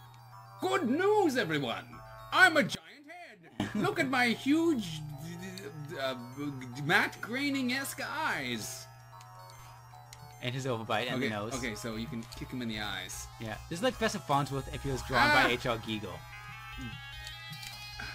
Good news, everyone! I'm a giant head! Look at my huge, uh, Matt Groening-esque eyes! And his overbite and okay, the nose. Okay, so you can kick him in the eyes. Yeah, this is like Professor Farnsworth if he was drawn ah! by H.R. Giger.